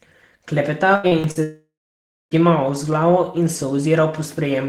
Klepetal je in se prikimaval z glavo in se oziral po